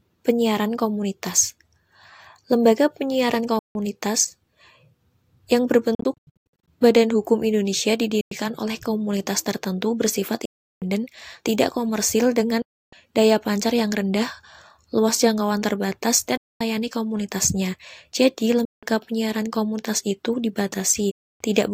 penyiaran komunitas. Lembaga penyiaran komunitas yang berbentuk Badan Hukum Indonesia didirikan oleh komunitas tertentu bersifat independen, tidak komersil dengan daya pancar yang rendah, luas jangkauan terbatas, dan melayani komunitasnya. Jadi, lembaga penyiaran komunitas itu dibatasi, tidak